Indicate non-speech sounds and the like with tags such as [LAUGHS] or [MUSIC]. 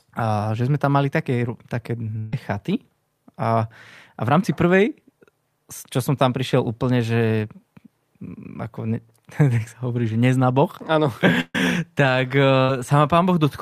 a, že sme tam mali také, také dve chaty a, a v rámci prvej, čo som tam prišiel úplne, že mm, ako ne, [LAUGHS] tak sa hovorí, že nezná Boh. Áno. tak e, sa ma pán Boh